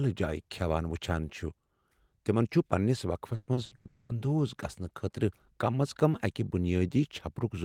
یلہٕ جایِہ کھیوان وچھان چھِ۔ تِمن چُھ پننِس وقفس منٛز لطف اندوز گژھنہٕ خٲطرٕ کم از کم اَکِہ بنیٲدی چھپرک